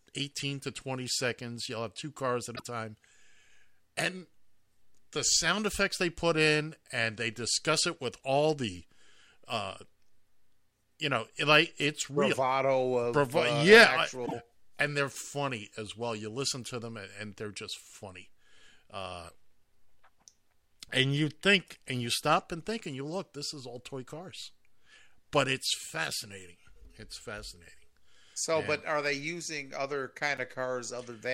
18 to 20 seconds. You'll have two cars at a time. And the sound effects they put in and they discuss it with all the uh, you know, like it's real bravado of Brava- uh, yeah, actual... and they're funny as well. You listen to them, and, they're just funny. Uh, and you think, and you stop and think, and you look. This is all toy cars, but it's fascinating. It's fascinating. So, and, but are they using other kind of cars other